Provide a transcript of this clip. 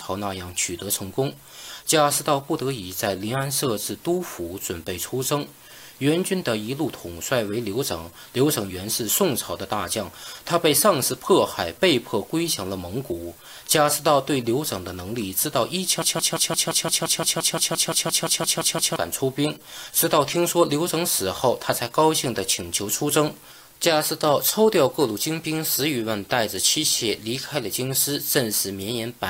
朝那样取得成功。贾似道不得已在临安设置都府，准备出征。元军的一路统帅为刘整，刘整原是宋朝的大将，他被上司迫害，被迫归降了蒙古。贾似道对刘整的能力知道一清敢出兵，直到听说刘整死后，他才高兴地请求出征。贾似道抽调各路精兵十余万，带着妻妾离开了京师，阵势绵延百